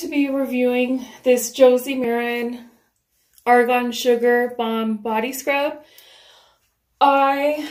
to be reviewing this Josie Maran Argan Sugar Bomb Body Scrub. I